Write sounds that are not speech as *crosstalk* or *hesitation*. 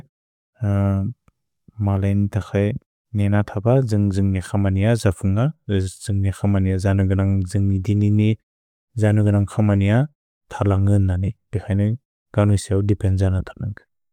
*hesitation* म ल्इन् त् क्सै नेन्त्प द्ज्न्ग् द्ज्न्ग् ने क्समनिय ज्फुन्ग, अर्र द्ज्न्ग् ने क्समनिय ज्नौगन्न्ग् द्ज्न्ग् निद्न्, ज्नौगन्न्ग् क्समनिय त् लन्ग्न् न्नि। भे क्सैनि रौनिबु स्उ दिपेन्द् जन्त न्न्ग।